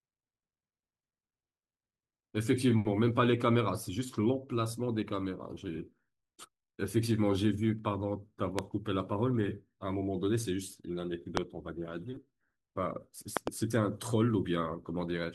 Effectivement, même pas les caméras, c'est juste l'emplacement des caméras. J'ai- Effectivement, j'ai vu, pardon d'avoir coupé la parole, mais à un moment donné, c'est juste une anecdote, on va dire, à dire. Enfin, c- c- c'était un troll, ou bien, comment dirais-je,